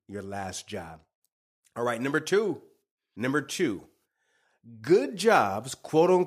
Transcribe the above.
your last job. All right, number two. Number two, good jobs, quote